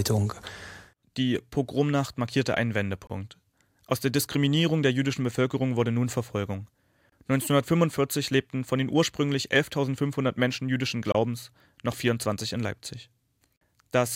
Bedeutung. Die Pogromnacht markierte einen Wendepunkt. Aus der Diskriminierung der jüdischen Bevölkerung wurde nun Verfolgung. 1945 lebten von den ursprünglich 11.500 Menschen jüdischen Glaubens noch 24 in Leipzig. Das